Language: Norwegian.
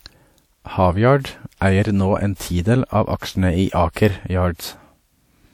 Havyard eier nå en tidel av aksjene i Aker Yards.